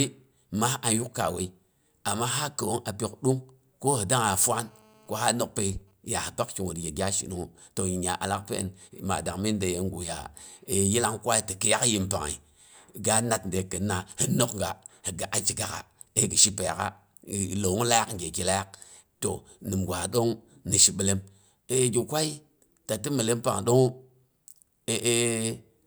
maah an yukka wai, a ma ha kawung a pyok ɗung ko dangah a fuwasn ku nha nokpai ya hi tak ki guh gin gya a shinung tu nya alak pain, ma dangmin de ye guh ya eh yillang kwayi ti kiyak yhi pang hai gya nad de khinna he nookga hi ghi a kigakha ai ghi shi pai yagha e lawung lak ge ki lak. To nim gwa ɗong ni shi ɓellem. E gi kwayi da toi myellem pang ɗong hu